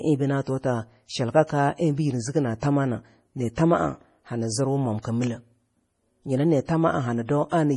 enbe na thahta shilkaka en bii yir ziki na thamana nii thamaa hani zirwu mwamka milleh nyina nii thamaa hani dau ana